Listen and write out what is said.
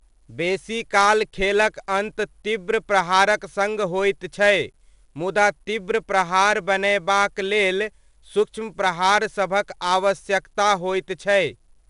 बेसीकाल खेलक अन्त तीव्र प्रहारक सङ्ग होइत छै, मुदा तीव्र प्रहार बनयबाक लेल सूक्ष्म प्रहारसभक आवश्यकता होइत छै।